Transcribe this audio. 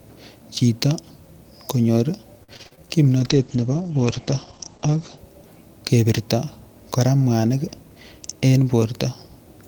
chito konyor kimnotet nebo borto ak kebirto kora mwanik eng borto